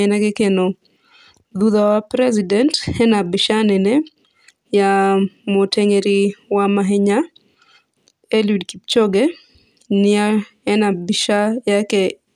mena gĩkeno. Thutha wa president hena mbica nene ya mũteng'eri wa mahenya Eliud Kipchoge nĩa, hena mbica yake